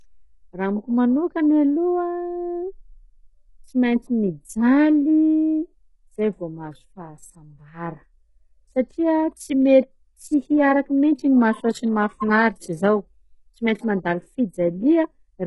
Raha amiko manokany aloha tsy maintsy mijaly zay vao mahazo fahasambara, satria tsy me- tsy hiaraky mihitsy gny mahasoa sy mahafinaritsy izao, tsy maintsy mandalo fijalia